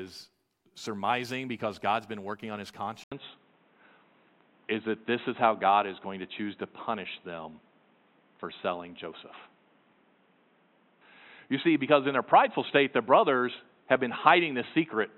is surmising because God's been working on his conscience is that this is how God is going to choose to punish them for selling Joseph. You see, because in their prideful state, the brothers have been hiding this secret